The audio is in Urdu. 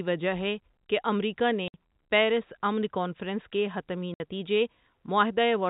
وجہ ہے کہ امریکا نے پیرس امن کانفرنس کے حتمی نتیجے معاہدہ